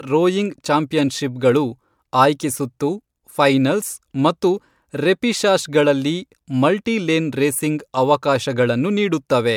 Rowing ಚಾಂಪಿಯನ್ಷಿಪ್ಗಳು ಆಯ್ಕೆ ಸುತ್ತು, ಫೈನಲ್ಸ್ ಮತ್ತು ರೆಪಿಷಾಷ್ ಗಳಲ್ಲಿ ಮಲ್ಟಿ ಲೇನ್ ರೇಸಿಂಗ್ ಅವಕಾಶಗಳನ್ನು ನೀಡುತ್ತವೆ.